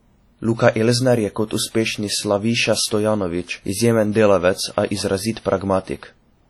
Luka Elsner je kot uspešni Slaviša Stojanović izjemen delavec, a izrazit pragmatik.